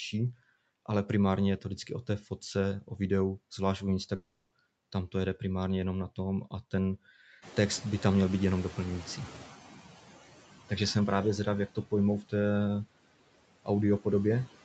řeší, ale primárně je to vždycky o té fotce, o videu, zvlášť u Instagramu. Tam to jede primárně jenom na tom a ten text by tam měl být jenom doplňující. Takže jsem právě zvědav, jak to pojmou v té audio podobě,